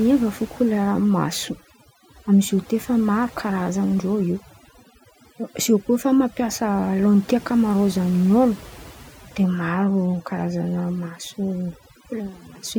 fan̈eva fo koleran̈y maso, amiziô ty efa maro karazan̈y reo io. Ziô koa efa mampiasa lantihy ankamarôzan̈y olo de maro irô karazan̈a maso, koleran̈y maso